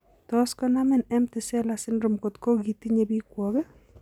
Tos konamin Empty sella syndrome kot ko kitinye pikwok iih?